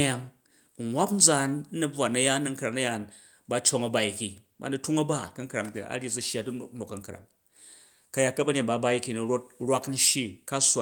nyang mvap nzaan u̱ na̱twuda na̱yaan na̱nkrang na̱jaan ba cong a̱ ba ki, ba mi tung a ba u̱ ka̱nkrang ka, a ryyi zushya du̱nok ka̱nkrang, ka̱yat ba̱nyet ba ba ki ni rat rwak n shyi, kasuwa